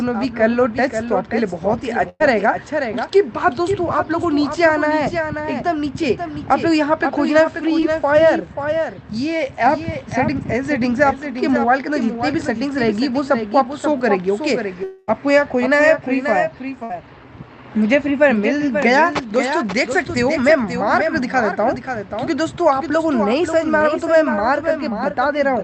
आप लोगों ने भी कर लो टच तो आपके लिए बहुत ही अच्छा रहेगा उसके बाद दोस्तों आप लोगों को नीचे आना है एकदम नीचे आप लोग यहाँ पे खोजना है फ्री फायर ये ऐप सेटिंग्स ऐसी सेटिंग्स है आपके मोबाइल के अंदर जितनी भी सेटिंग्स रहेगी वो सबको आप शो करेगी ओके आपको यहाँ खोजना है फ्री फायर मुझे फ्री फायर मिल गया दोस्तों देख सकते हो मैं मार कर दिखा देता हूँ क्योंकि दोस्तों आप लोगों को नहीं समझ में आ रहा होगा तो मैं मार करके बता दे रहा हूँ